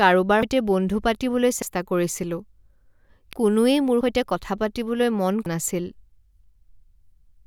কাৰোবাৰ সৈতে বন্ধু পাতিবলৈ চেষ্টা কৰিছিলোঁ, কোনোৱেই মোৰ সৈতে কথা পাতিবলৈ মন নাছিল।